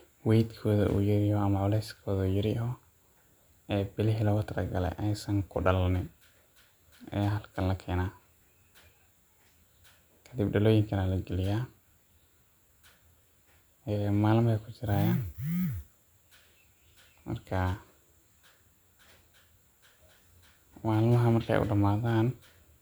weight kodhaama culeyskodha uu yeryahay oo aay bilihi loga talagalaaay aysaan ku dalamim auaa halkaan la kadiib daloyinkaan ayaa lagaliyaaa maalmo ayee ku jirayaan kadiib malmaha markee u dhamadaan